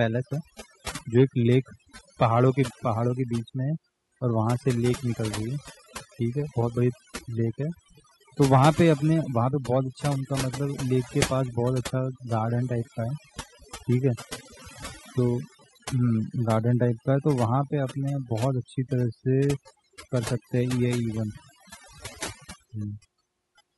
palace है जो एक लेक पहाड़ों के पहाड़ों के बीच में है और वहाँ से लेक निकल रही है ठीक है बहुत बड़ी लेक है तो वहाँ पे अपने वहाँ पे बहुत अच्छा उनका मतलब लेक के पास बहुत अच्छा गार्डन टाइप का है ठीक है तो हम्म गार्डन टाइप का है तो वहाँ पे अपने बहुत अच्छी तरह से कर सकते हैं ये इवेंट हम्म